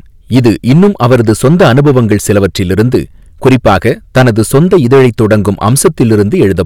இது இன்னும் அவரது சொந்த அனுபவங்கள் சிலவற்றிலிருந்து, குறிப்பாக தனது சொந்த இதழைத் தொடங்கும் அம்சத்திலிருந்து